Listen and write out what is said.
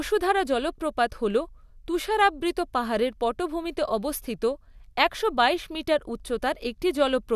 বসুধারা জলপ্রপাত হল তুষারাবৃত পাহাড়ের পটভূমিতে অবস্থিত একশো বাইশ মিটার উচ্চতার একটি জলপ্রপাত।